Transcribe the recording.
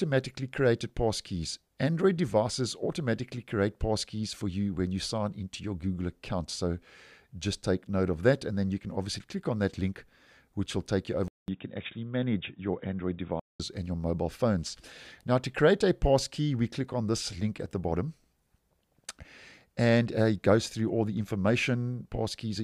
automatically created pass keys. Android devices automatically create passkeys for you when you sign into your Google account. So just take note of that. And then you can obviously click on that link, which will take you over where you can actually manage your Android devices and your mobile phones. Now, to create a passkey, we click on this link at the bottom. And uh, it goes through all the information. Passkeys are